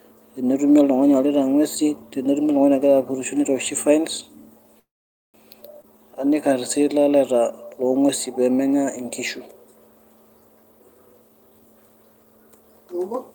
,tenetumi oltung'ani orita ng'uesin, tenetumi oltung'ani ogira apurisho nitooshi fine. Nikarri si laleta lo ng'uesin pemenya inkishu.